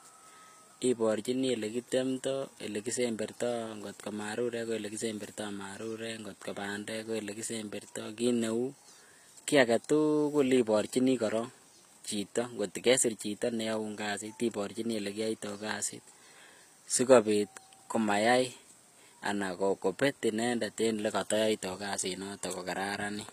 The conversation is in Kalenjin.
ibirchini elekitemto, elekisemberto ngo't ko marurek ko elekisemberto marurek, ng'ot ko bandek ko elekisemberto kii neuu kii aketukul ibirchini chito ng'ot ko kesir chito neyoun kasit ibirchini elekiyoito kasit sikobit komayam anan kobet inendet en elekotoyoito kasinoton ko kararanit.